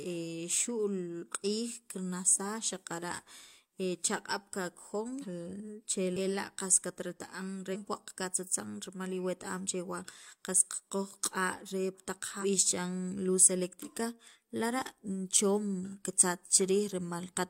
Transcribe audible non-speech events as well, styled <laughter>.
rii' xu' li q'iij kirnasaj xaqara' e chaq'ab' kakojon chel ela' qas katrita'an puwaq qatzatzan rimal iwet am che was qakoj li q'a' re pi taq jaay kib'ix chiran luz electrica, <noise> lara' choom kitzatz chi riij rimal